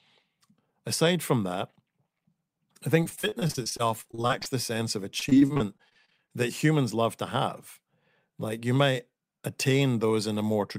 Aside from that, I think fitness itself lacks the sense of achievement that humans love to have. Like you might attain those in a more